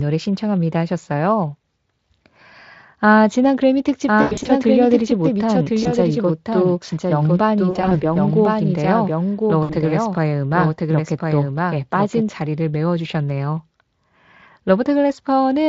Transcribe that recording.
노래 신청합니다 하셨어요. 아, 지난 그래미 특집 때 미처 들려드리지 못한 진짜 이것도 명반이자 명곡인데요. 로버트 글래스퍼의 음악 이렇게 또 예, 빠진 자리를 메워주셨네요. 로버트 글래스퍼는